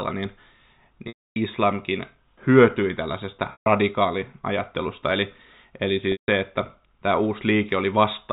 niin, islamkin hyötyi tällaisesta radikaaliajattelusta. Eli Eli siis se, että tämä uusi liike oli vastaan